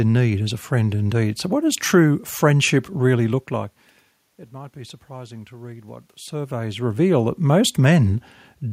in need is a friend indeed. So, what does true friendship really look like? It might be surprising to read what surveys reveal that most men